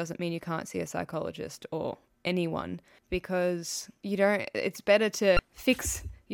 doesn't mean you can't see a psychologist or anyone because you don't it's better to fix